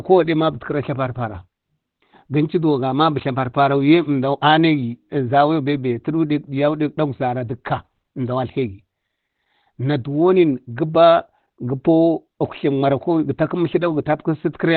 marakwau gaɗeye maurkira tlapar para. gənchu ga mabu thapaparauye əmdan a ne gi zawe be ya tədu ɗek yiyau dek dagzara dəkka, əmdau alhegi na duwonin gəba, gəpo uktlek mara kwau gə takəmu tladau, gəpa satkəra